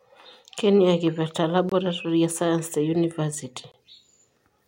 Keniaa kiprta laboratory e science te unifasiti?